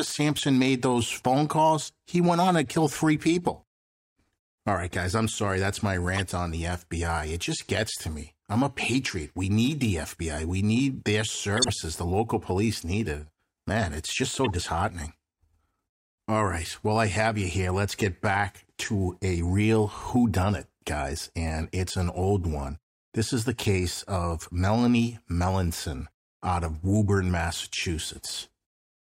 Sampson made those phone calls, he went on to kill three people. All right, guys, I'm sorry. That's my rant on the FBI. It just gets to me. I'm a patriot. We need the FBI. We need their services. The local police need it. Man, it's just so disheartening. All right. Well, I have you here. Let's get back to a real whodunit, guys. And it's an old one. This is the case of Melanie Melanson out of Woburn, Massachusetts.